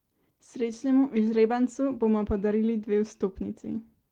Srečnemu izžrebancu bomo podarili dve vstopnici!